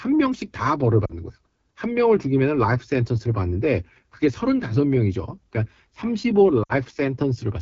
한 명씩 다 벌을 받는 거예요. 한 명을 죽이면 라이프 센턴스를 받는데 그게 35명이죠. 그러니까 35 라이프 센턴스를